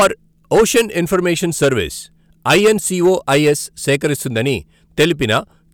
for ocean information service INCOIS సేకరిస్తుందని తెలిపిన